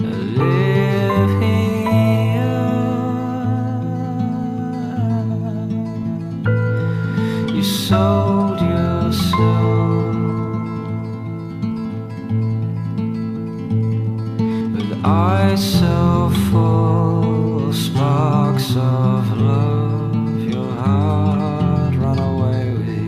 you sold your soul. With eyes so full of sparks of love, your heart ran away